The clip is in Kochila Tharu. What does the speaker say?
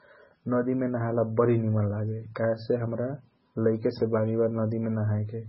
नदी मे नहेला बारी निमन लगे । कहेसे हाम्रा लाइके से बनी बा नदी मे नहायके